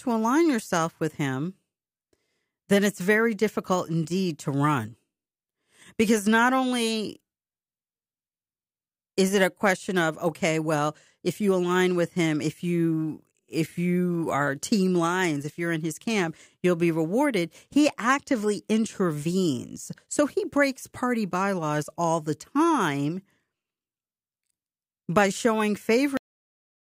to align yourself with him, then it's very difficult indeed to run. Because not only is it a question of okay, well, if you align with him, if you if you are team Lyons, if you're in his camp, you'll be rewarded. He actively intervenes. So he breaks party bylaws all the time by showing favoritism